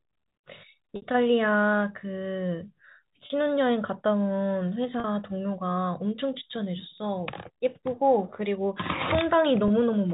이탈리아, 그, 신혼여행 갔다 온 회사 동료가 엄청 추천해줬어. 예쁘고, 그리고 성당이 너무너무